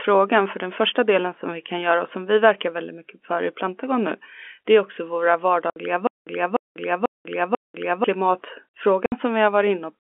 frågan, för den första delen som vi kan göra och som vi verkar väldigt mycket för i Plantagon nu, det är också våra vardagliga klimatfrågan som vi har varit inne